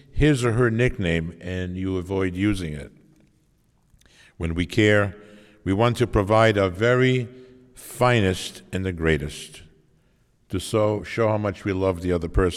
his or her nickname and you avoid using it. When we care, we want to provide our very finest and the greatest to so, show how much we love the other person.